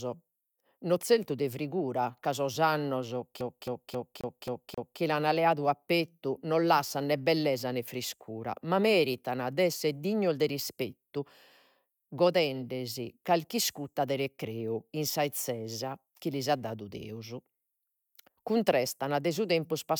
no zertu de frigura, ca sos annos chi l'an leadu a pettu, non lassan nè bellesa nè friscura, ma meritan de essere dignos de rispettu, godendesi carch'iscutta de recreu, in sa 'ezzesa chi lis at dadu Deus. Cuntrestan de su tempus